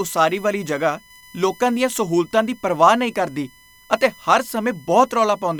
ਉਸਾਰੀ ਵਾਲੀ ਜਗ੍ਹਾ ਲੋਕਾਂ ਦੀਆਂ ਸਹੂਲਤਾਂ ਦੀ ਪਰਵਾਹ ਨਹੀਂ ਕਰਦੀ ਅਤੇ ਹਰ ਸਮੇਂ ਬਹੁਤ ਰੌਲਾ ਪਾਉਂਦੇ